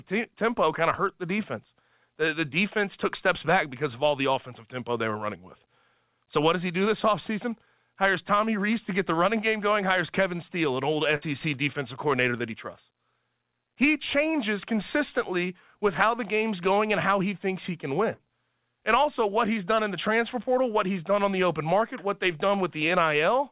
te- tempo kind of hurt the defense. The, the defense took steps back because of all the offensive tempo they were running with. So, what does he do this offseason? Hires Tommy Rees to get the running game going, hires Kevin Steele, an old SEC defensive coordinator that he trusts. He changes consistently with how the game's going and how he thinks he can win. And also what he's done in the transfer portal, what he's done on the open market, what they've done with the NIL.